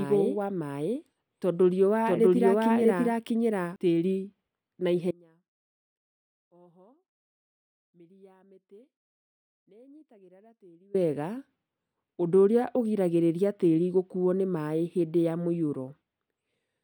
ũigũ wa maaĩ, tondũ riũa rĩtirakinyĩra tĩri na ihenya. wega ũndũ ũrĩa ũnyitagĩrĩra tĩri gũkuo nĩ maaĩ hĩndĩ ya mũihũro.